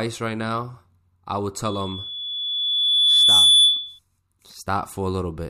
right now, I would tell him stop. Stop for a little bit.